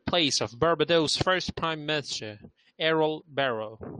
birthplace of Barbados's first Prime Minister, Errol Barrow.